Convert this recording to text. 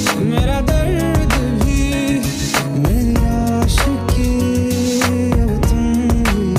Mira